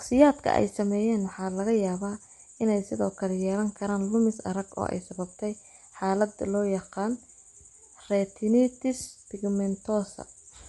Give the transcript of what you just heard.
Shakhsiyaadka ay saameeyeen waxaa laga yaabaa inay sidoo kale yeelan karaan lumis arag oo ay sababtay xaalad loo yaqaan retinitis pigmentosa.